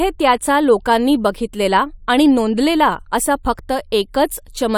त्याचा लोकांनी बघितलेला आणि नोंदलेला असा फक्त एकच